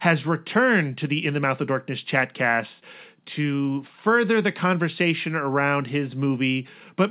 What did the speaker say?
has returned to the In the Mouth of Darkness chatcast to further the conversation around his movie, but